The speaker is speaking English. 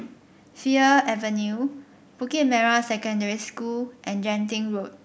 Fir Avenue Bukit Merah Secondary School and Genting Road